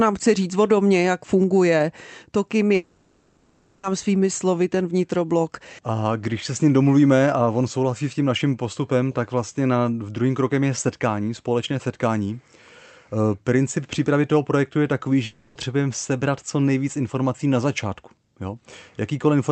nám chce říct o domě, jak funguje, to, kým nám svými slovy ten vnitroblok. A když se s ním domluvíme a on souhlasí s tím naším postupem, tak vlastně na, v druhým krokem je setkání, společné setkání. Eh, princip přípravy toho projektu je takový, že potřebujeme sebrat co nejvíc informací na začátku. Jo? Jakýkoliv